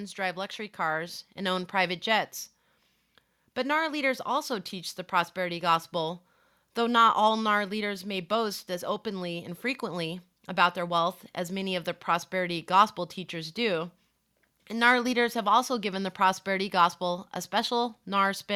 drive luxury cars, and own private jets. But NAR leaders also teach the prosperity gospel, though not all NAR leaders may boast as openly and frequently about their wealth, as many of the prosperity gospel teachers do. And NAR leaders have also given the prosperity gospel a special NAR